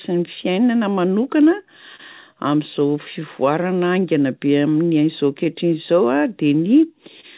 sy ny fiainana manokana am'zao fivoarana haingana be amin'izao ankehitriny zao a de ny